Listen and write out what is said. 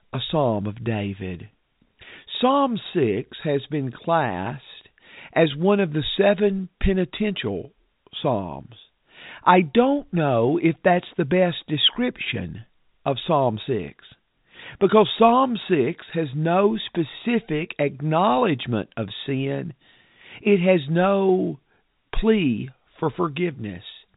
a psalm of David. Psalm 6 has been classed as one of the seven penitential psalms. I don't know if that's the best description of Psalm 6 because Psalm 6 has no specific acknowledgement of sin it has no plea for forgiveness.